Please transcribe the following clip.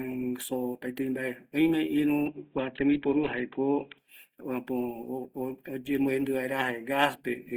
soo, opaetei mbae, oime irü kua tembiporu jaeko äpo oyemboendi vaera jae gaspe,